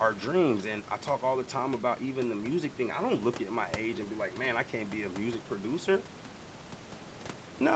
our dreams. And I talk all the time about even the music thing. I don't look at my age and be like, man, I can't be a music producer.